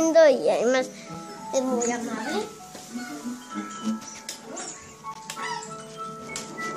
y además es muy amable.